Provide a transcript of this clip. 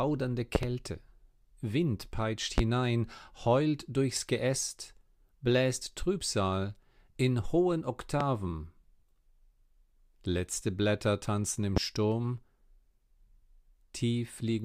schaudernde Kälte! Wind peitscht hinein, heult durchs Geäst, bläst Trübsal in hohen Oktaven. Letzte Blätter tanzen im Sturm, tiefliegende